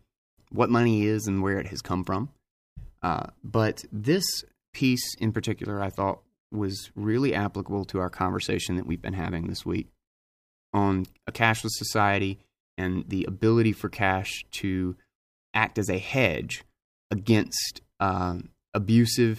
what money is and where it has come from. Uh, but this piece in particular, I thought was really applicable to our conversation that we've been having this week on a cashless society and the ability for cash to act as a hedge against uh, abusive,